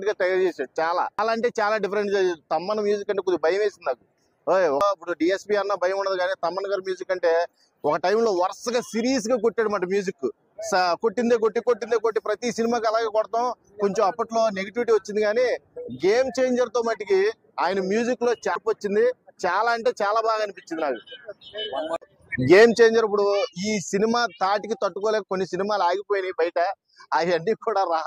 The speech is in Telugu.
తయారు చేశాడు చాలా చాలా అంటే చాలా డిఫరెంట్ తమ్మన్న మ్యూజిక్ అంటే కొద్దిగా భయం వేసింది నాకు ఒక ఇప్పుడు డిఎస్పి అన్న భయం ఉండదు కానీ తమ్మన్ గారి మ్యూజిక్ అంటే ఒక టైంలో వరుసగా సిరీస్గా కొట్టాడు మాట మ్యూజిక్ కొట్టిందే కొట్టి కొట్టిందే కొట్టి ప్రతి సినిమాకి అలాగే కొడతాం కొంచెం అప్పట్లో నెగిటివిటీ వచ్చింది కానీ గేమ్ చేంజర్తో మటుకి ఆయన మ్యూజిక్లో మార్పు వచ్చింది చాలా అంటే చాలా బాగా అనిపించింది నాకు గేమ్ చేంజర్ ఇప్పుడు ఈ సినిమా తాటికి తట్టుకోలేక కొన్ని సినిమాలు ఆగిపోయినాయి బయట అవన్నీ కూడా